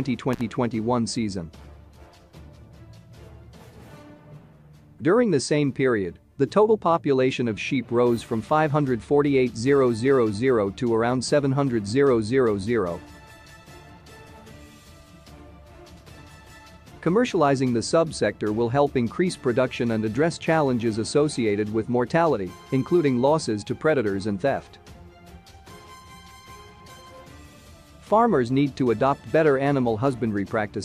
2020-2021 season. During the same period, the total population of sheep rose from 548,000 to around 700,000. Commercializing the subsector will help increase production and address challenges associated with mortality, including losses to predators and theft. Farmers need to adopt better animal husbandry practices,